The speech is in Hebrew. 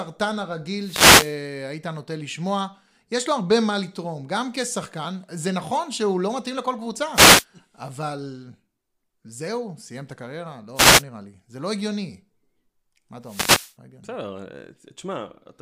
הסרטן הרגיל שהיית נוטה לשמוע, יש לו הרבה מה לתרום, גם כשחקן, זה נכון שהוא לא מתאים לכל קבוצה, אבל זהו, סיים את הקריירה? לא, לא נראה לי. זה לא הגיוני. מה אתה אומר? לא בסדר, אה, תשמע, אתה,